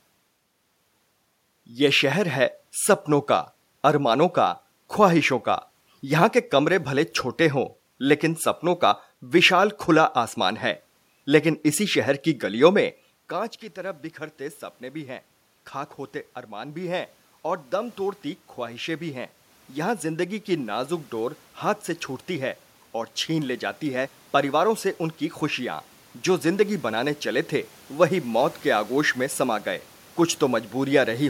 ये शहर है सपनों का अरमानों का ख्वाहिशों का यहाँ के कमरे भले छोटे हों लेकिन सपनों का विशाल खुला आसमान है लेकिन इसी शहर की गलियों में कांच की तरह बिखरते सपने भी हैं खाक होते अरमान भी हैं और दम तोड़ती ख्वाहिशें भी हैं यहाँ जिंदगी की नाजुक डोर हाथ से छूटती है और छीन ले जाती है परिवारों से उनकी खुशियां जो जिंदगी बनाने चले थे वही मौत के आगोश में समा गए कुछ तो मजबूरियां रही